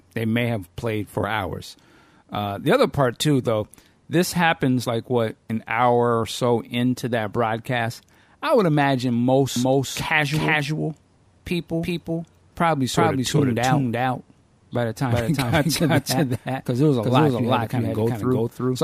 they may have played for hours. Uh, the other part too, though, this happens like what an hour or so into that broadcast. I would imagine most casual people probably sort of tuned out by the time it got to that because there was a lot you had to kind of go through. So